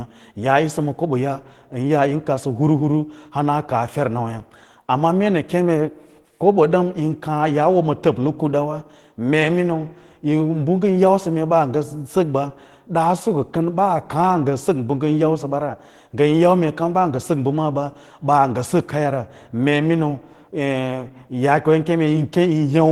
yaa yusə ma koboya ən yaa yin kadsə huruhwa hana kaa fernawaya amma mee nə keme kobwa ɗən yín kaã yaa woma təblə kudawa mee miniu bə ngən yausə ɓaa ngə sək ɓaa daaso ko kən ɓaa kaã ə ngə sək bə ngon yausəɓa ra nga’n yau mee kam ɓaa ngə sək bə maaɓa ɓaa ngə sək kayara mee mini yaakewa yin kemei yeẽ yin hêu